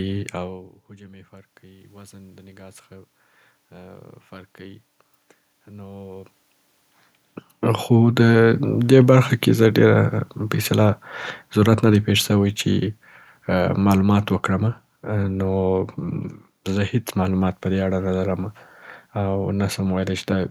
او حجم یې فرق کوي، وزن د نګاه څخه فرق کئ. نووو، خو دې برخه کې زه ډېر په اصطلاح ضرورت نه دی پیښ سوی چې معلومات و کړمه. نو زه هیڅ معلومات په دې اړه نه لرمه نو نسم ویلای